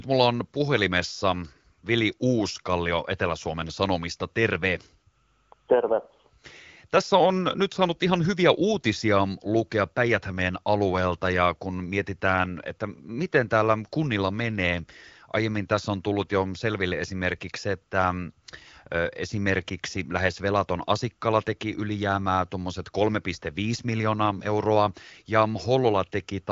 Nyt mulla on puhelimessa Vili Uuskallio Etelä-Suomen Sanomista. Terve. Terve. Tässä on nyt saanut ihan hyviä uutisia lukea päijät alueelta ja kun mietitään, että miten täällä kunnilla menee, aiemmin tässä on tullut jo selville esimerkiksi, että Esimerkiksi lähes velaton Asikkala teki ylijäämää tuommoiset 3,5 miljoonaa euroa ja Hollola teki